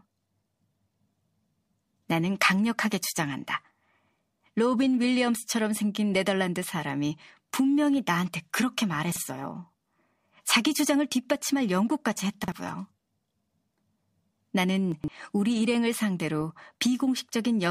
나는 강력하게 주장한다. 로빈 윌리엄스처럼 생긴 네덜란드 사람이 분명히 나한테 그렇게 말했어요. 자기 주장을 뒷받침할 연구까지 했다고요. 나는 우리 일행을 상대로 비공식적인